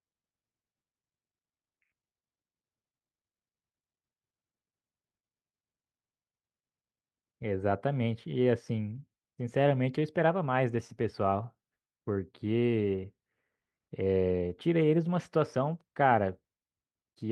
Exatamente. E assim, sinceramente, eu esperava mais desse pessoal. Porque É, tirei eles de uma situação, cara, que